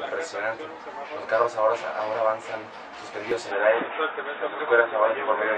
impresionante. Los carros ahora, ahora avanzan suspendidos en el aire, las escuelas avanzan por medio de